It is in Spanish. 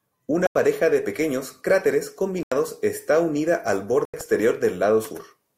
Una pareja de pequeños cráteres combinados está unida al borde exterior del lado sur.